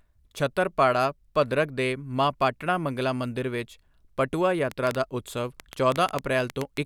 ਛਤਰਪਾੜਾ, ਭਦਰਕ ਦੇ ਮਾਂ ਪਾਟਣਾ ਮੰਗਲਾ ਮੰਦਿਰ ਵਿੱਚ, ਪਟੁਆ ਯਾਤਰਾ ਦਾ ਉਤਸਵ ਚੌਦਾਂ ਅਪ੍ਰੈਲ ਤੋਂ